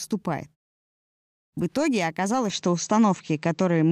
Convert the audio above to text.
наступает. В итоге оказалось, что установки, которые мы